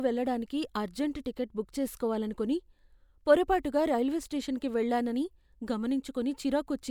వెళ్లడానికి urgent ticket book చేసుకోవాలనుకొని, పొరపాటుగా రైల్వే స్టేషన్కి వెళ్లానని గమనించుకొని చిరాకొచ్చింది.